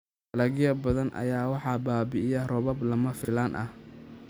Dalagyo badan ayaa waxaa baabi'iyay roobab lama filaan ah.